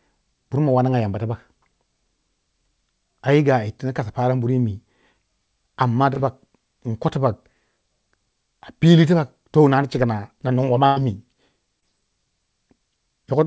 se dai ma wananga Yamba tibak ai ga yirti kasgu parangu buru yimi amma tibak inko tibak a pili tibak to wuna cika na ninwa ma yimi, yoko